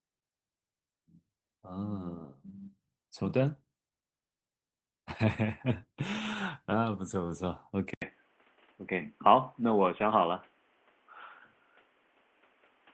啊，乔丹。啊，不错不错，OK OK，好，那我想好了，